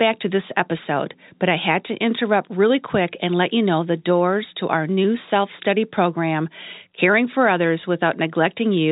back to this episode. But I had to interrupt really quick and let you know the doors to our new self study program, Caring for Others Without Neglecting You,